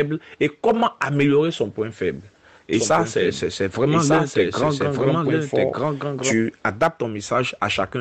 et comment améliorer son point faible. Et ça, c'est vraiment l'un de tes grands, grands, grands points forts. Tu adaptes ton message à chacun